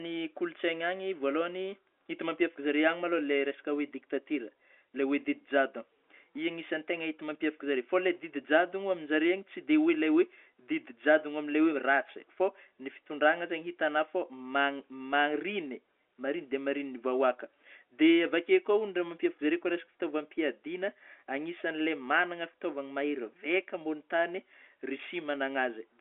ny kolotsaigna any voalohany hita mampiavaka zare any malo ilay resaka hoe dictacture ilay hoe didy jadona i agnisan'ny tena hita mampiavaka zareo fa ilay didy jadona amy zareo tsy de hoe ilay hoe didy jadona amin'ilay hoe ratsy fô ny fitondrana zany hitanao fa ma- marigny, marigny dia marigny ny vahoaka, dia avy akeo koa ny raha mampiavaka zareo koa resaka fitaovam-piadina agisan'ilay magnana fitaovana mahery vaika ambonin'ny tany Rosia magnana azy